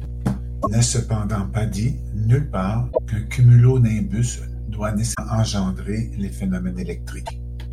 n'est cependant dit nulle part qu'un cumulonimbus doit nécessairement engendrer les phénomènes électriques.